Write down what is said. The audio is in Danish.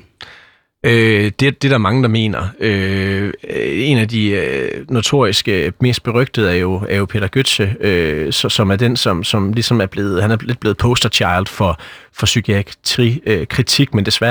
Øh, det, det er der mange, der mener. Øh, en af de øh, notoriske, mest berygtede er jo, er jo Peter Götze, øh, så, som er den, som, som ligesom er blevet, han er lidt blevet posterchild for, for psykiatri øh, men desværre